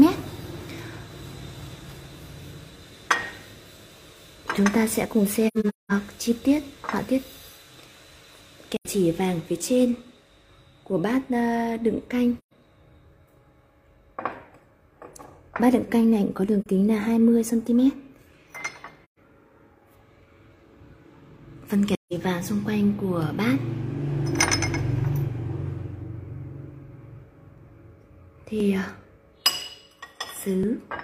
Chúng ta sẽ cùng xem à, chi tiết họa tiết kẻ chỉ vàng phía trên của bát à, đựng canh Ba đựng canh này có đường kính là 20cm Phần kẻ vàng xung quanh của bát thì Sứ à,